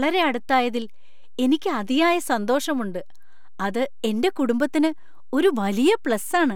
വളരെ അടുത്തായതിൽ എനിക്ക് അതിയായ സന്തോഷമുണ്ട്. അത് എന്‍റെ കുടുംബത്തിന് ഒരു വലിയ പ്ലസ് ആണ്.